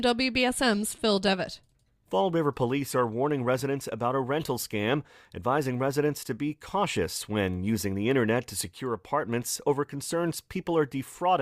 WBSM's Phil Devitt. Fall River police are warning residents about a rental scam, advising residents to be cautious when using the internet to secure apartments over concerns people are defrauding